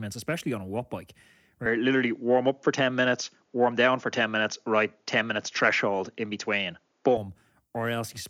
minutes, especially on a Wattbike, where literally warm up for 10 minutes, warm down for 10 minutes, right? 10 minutes threshold in between. Boom. Or else you